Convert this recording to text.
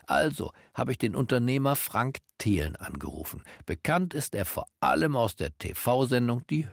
Also habe ich den Unternehmer Frank Thelen angerufen. Bekannt ist er vor allem aus der TV-Sendung Die